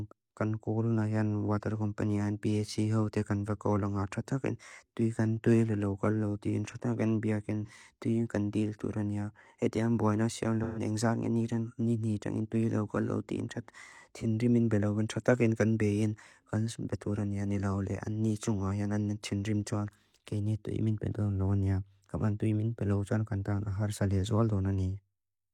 kan koru na jan water kompani an BAC ho, te kan bako la nga tratakin, tui kan tui lelou kalou, tui kan tratakin BAC-in, tui kan deal turan niya. Etiaan boi na siamdo na engzak nini jan, nini nijangin tui lelou kalou, tui kan trat, tinrimin belau kan tratakin kan BAC-in, kan beturan niya ni lau le. An nii tunla jan an tinrim joan, kenia tinrimin belau loan niya. Hafan, tinrimin belau joan kan tan aharsa lezoal doonani.